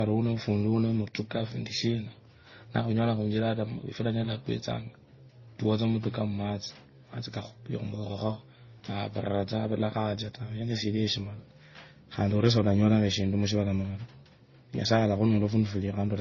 vari unemutukaa unendesandu shina nakhunyola khwinjioo ifula ilakwitsanga nakutumbulakho amatsa navura tsimbiro arulakho acha ineyo siyiri heshima taa nyasaye avokhumura fundifuria